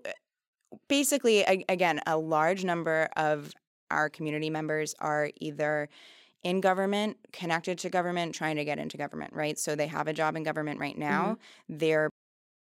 basically, again, a large number of our community members are either in government, connected to government, trying to get into government, right? So they have a job in government right now. Mm-hmm. Their